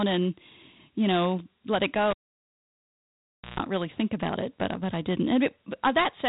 and, you know, let it go not really think about it. But, but I didn't. And it, uh, that said,